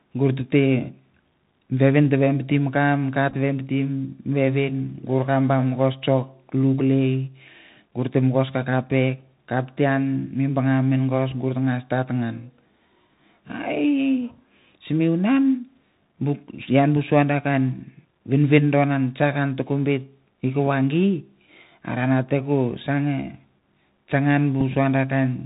gor tete vevin teve biti mi ka, mi ka te ve biti mi vevin, go kap ba mogos tsokiu kelei, gor te mogos kakapek kapte ian mi banga mengos gor ta ta ga stat ngan ai simi vunan bu ian bu sua da kain venvendon an tsak an toko bet i kova gei, are a te ko sa nge tsanga bu sua da kain